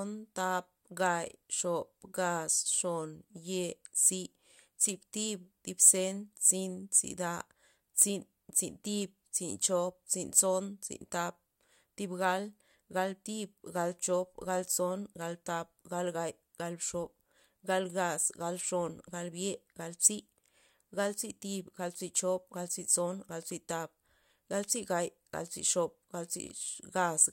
thap gay xop gaz xon yei tzi tzi thib thib zen tzin tzida tzin' tzin thib tzin chop tzin tson tzin thap thib gal gal thib gal chop gal tson gal thap gal gay gal xop gal gaz gal xon gal ye gal tzii gal tzii thib gal tzii chop gal tzii tson gal tzii thap gal tzii gay gal tzii xop gal tzii gaz